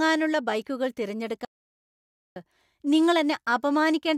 വാങ്ങാനുള്ള ബൈക്കുകൾ തിരഞ്ഞെടുക്കാൻ നിങ്ങള്‍ എന്നെ അപമാനിക്കണ്ട